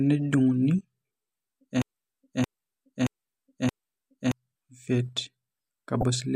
tenejung'uni ePyruvate carboxylase?